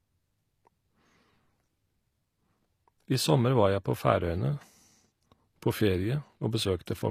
I sommer var jeg på Færøyene på ferie og besøkte